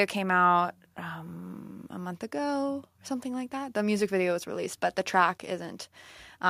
came out um, a month ago, something like that. The music video was released, but the track isn't on